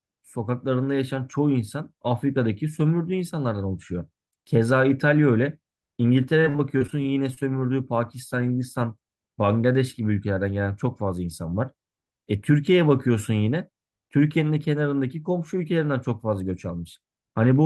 sokaklarında yaşayan çoğu insan Afrika'daki sömürdüğü insanlardan oluşuyor. Keza İtalya öyle. İngiltere'ye bakıyorsun yine sömürdüğü Pakistan, Hindistan, Bangladeş gibi ülkelerden gelen çok fazla insan var. E Türkiye'ye bakıyorsun yine. Türkiye'nin de kenarındaki komşu ülkelerinden çok fazla göç almış. Hani